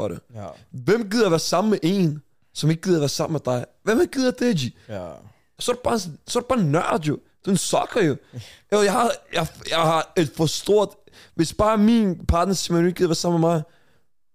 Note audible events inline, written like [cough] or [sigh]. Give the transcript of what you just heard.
det. Ja. Hvem gider at være sammen med en, som ikke gider at være sammen med dig? Hvem gider det, G? Ja. Så er du bare, så er du bare nørd, jo. Du er en sokker, [laughs] jo. Jeg har, jeg, jeg har et for stort... Hvis bare min partner simpelthen ikke gider at være sammen med mig,